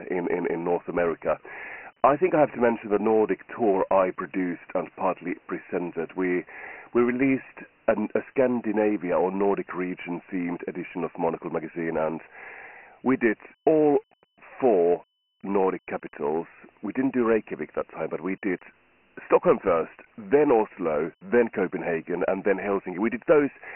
in, in, in North America. I think I have to mention the Nordic tour I produced and partly presented. We we released an, a Scandinavia or Nordic region themed edition of Monocle magazine, and we did all four Nordic capitals. We didn't do Reykjavik that time, but we did Stockholm first, then Oslo, then Copenhagen, and then Helsinki. We did those